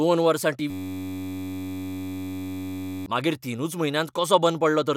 दोन वर्सां टीव्ही मागीर तिनूच म्हयन्यांत कसो बंद पडलो तर